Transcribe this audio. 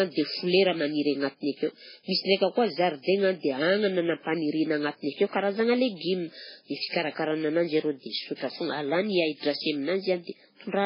dia folera maniry agnatiny akeo, misy ndraika koa zaridaigna dia agnana nampaniriana agnatiny akeo karazana legima, dia fikarakarana ananjy arô dia sotra foana, alàna i ahi-drasy aminanzy a dia tondrahana